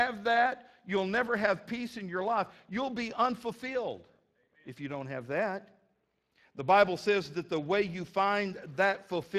have that, you'll never have peace in your life. You'll be unfulfilled if you don't have that. The Bible says that the way you find that